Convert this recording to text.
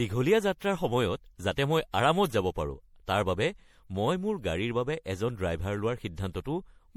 দীঘলীয়া যাত্ৰাৰ সময়ত যাতে মই আৰামত যাব পাৰোঁ তাৰ বাবে মই মোৰ গাড়ীৰ বাবে এজন ড্ৰাইভাৰ লোৱাৰ সিদ্ধান্তটো